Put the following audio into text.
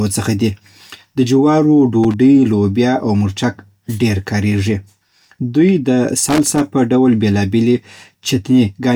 څخه دي. د جوارو ډوډۍ، لوبیا او مرچک ډېر کارېږي. دوی د سالسا په ډول بیلابیل چټني‌ګانې